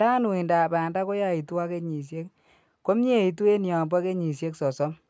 uindab banda koyaitu ak kenyisiek, komieitu en yombo kenyisiek 30